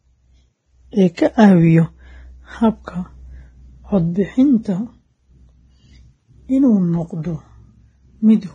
ee ka caawiyo habka cod bixinta inuu noqdo mid